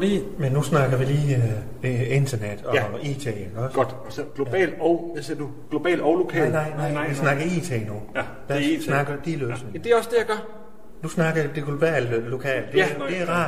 lige... Men nu snakker vi lige uh, internet og ja. IT. Også. Godt. Og så global ja. og... Hvad siger du? Global og lokal? Nej, nej, nej. nej, nej vi snakker IT nu. Ja, det er IT. snakker de løsninger. Ja. Det er også det, jeg gør. Nu snakker det globalt øh, lokalt. Det, ja, er, det er radio.